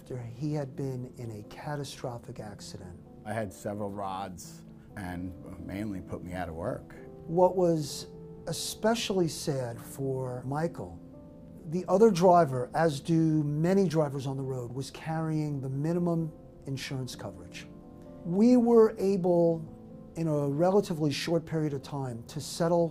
after he had been in a catastrophic accident. I had several rods and mainly put me out of work. What was especially sad for Michael, the other driver, as do many drivers on the road, was carrying the minimum insurance coverage. We were able, in a relatively short period of time, to settle